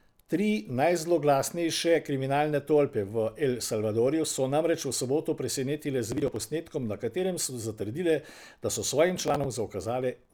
Tri najzloglasnejše kriminalne tolpe v El Salvadorju so namreč v soboto presenetile z videoposnetkom, na katerem so zatrdile, da so svojim članom zaukazale